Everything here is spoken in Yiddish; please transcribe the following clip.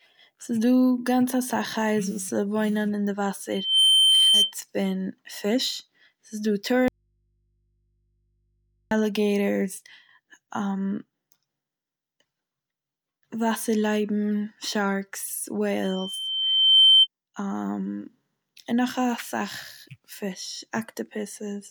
ס'דא גאנץ א סאך חיות וואס ס'וואוינען אין די וואסער חוץ פון פיש, ס'איז דא טורטעל'ס אליגעיטער'ס, וואסער לייב'ן שארק'ס וועיל'ס, און נאך א סאך פיש אקטעיפוסעס.